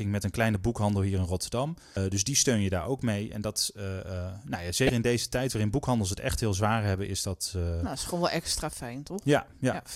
met een kleine boekhandel hier in Rotterdam. Eh, dus die steun je daar ook mee. En dat, eh, nou ja, zeker in deze tijd waarin boekhandels het echt heel zwaar hebben, is dat. nou, dat is gewoon wel extra fijn, toch? Ja, ja, ja, vind